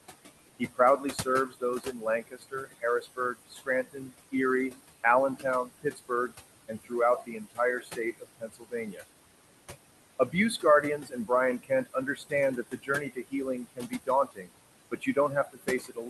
He proudly serves those in Lancaster, Harrisburg, Scranton, Erie, Allentown, Pittsburgh, and throughout the entire state of Pennsylvania. Abuse guardians and Brian Kent understand that the journey to healing can be daunting, but you don't have to face it alone.